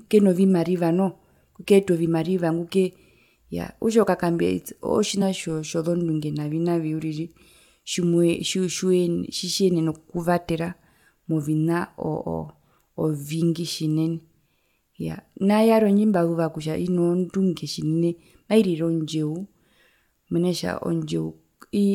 kukenovimariva noho kukeeta ovimariva nguke iya, okutja okakambe otjina tjozondunge navi navi uriri tjimwe tji tjitjiyenena okukuvatera movina o o ovingi tjinene iyaa. Ona yarwe ndjimbazuva kutja inozondunge tjinene mairire ondjeu mena rokutja ondjeu ii